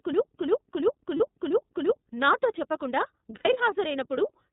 నాయకులు నాతో చెప్పకుండా గైర్హాజరైనప్పుడు